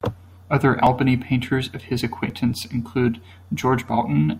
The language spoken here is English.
Other Albany painters of his acquaintance included George Boughton,